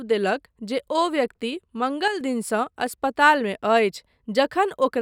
देलक जे ओ व्यक्ति मङ्गल दिनसँ अस्पतालमे अछि जखन ओकरा